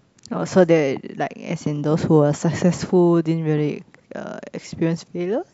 also that like as in those who are successful didn't really uh experience payroll